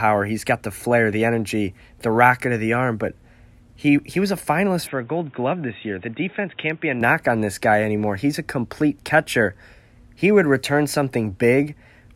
power, he's got the flair, the energy, the rocket of the arm, but he he was a finalist for a Gold Glove this year. The defense can't be a knock on this guy anymore. He's a complete catcher. He would return something big,